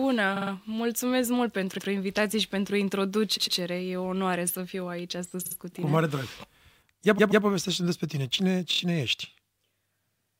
Bună! Mulțumesc mult pentru invitație și pentru introducere. E o onoare să fiu aici astăzi cu tine. Cu mare drag! Ia povestește despre tine. Cine, cine ești?